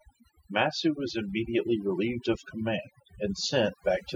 Massu was immediately relieved of command and sent back to